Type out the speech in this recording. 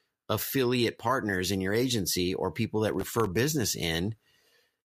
affiliate partners in your agency or people that refer business in.